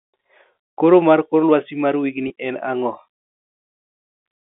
koro mar kor lwasi mar wigni en ang'o